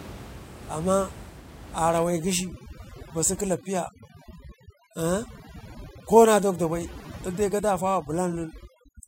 amma arawai gheshi basuk eƙəllafiya kona dakda bai i'dai gadalla blan nen